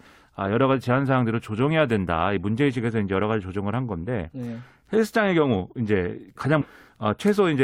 아, 여러 가지 제한 사항들을 조정해야 된다. 이 문제의식에서 이제 여러 가지 조정을 한 건데 네. 헬스장의 경우 이제 가장 어, 최소 이제